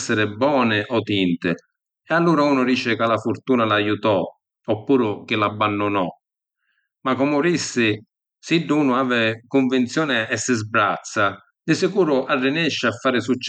essiri boni o tinti e allura unu dici ca la furtuna l’aiutò oppuru chi l’abbannunò. Ma comu dissi, siddu unu havi cunvinzioni e si sbrazza, di sicuru arrinèsci a fari